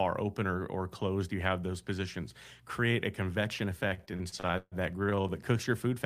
far open or, or closed you have those positions, create a convection effect inside that grill that cooks your food